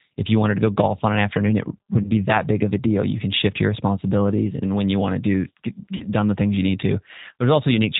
if you wanted to go golf on an afternoon, it wouldn't be that big of a deal. You can shift your responsibilities and when you want to do get, get done the things you need to. There's also unique